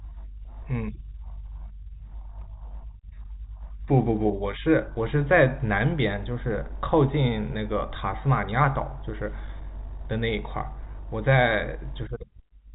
嗯。不不不，我是我是在南边，就是靠近那个塔斯马尼亚岛，就是的那一块儿。我在就是